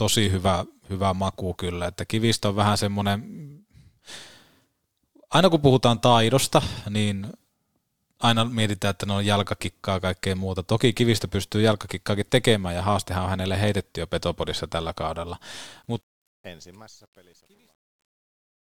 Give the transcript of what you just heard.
tosi hyvä, hyvä maku kyllä, että kivistö on vähän semmoinen, aina kun puhutaan taidosta, niin aina mietitään, että ne on jalkakikkaa ja kaikkea muuta. Toki Kivistö pystyy jalkakikkaakin tekemään ja haastehan on hänelle heitetty jo Petopodissa tällä kaudella. Mut Ensimmäisessä pelissä kivist- tullaan näkemään. Niin, Kivistöstä